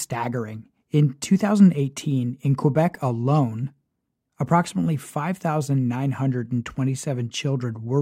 staggering. In 2018, in Quebec alone, approximately 5,927 children were